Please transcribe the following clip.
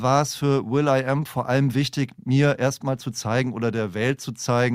war es für Will I Am vor allem wichtig, mir erstmal zu zeigen oder der Welt zu zeigen,